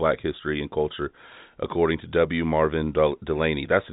Black history and culture, according to W. Marvin Dulaney. That's an